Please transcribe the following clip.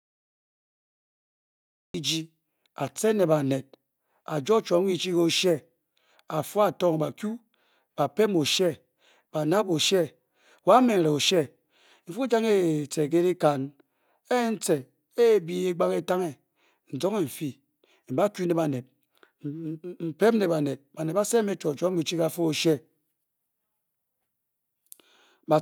chic atu nab ashure wa une a-kepe epkang nye to-ten npe kese mben pemp lē banel oshue batel oslue ba